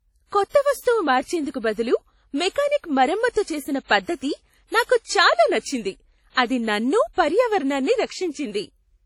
కొత్త వస్తువు మార్చేందుకు బదులు మెకానిక్ మరమ్మతు చేసిన పద్ధతి నాకు చాలా నచ్చింది. అది నన్ను, పర్యావరణాన్ని రక్షించింది.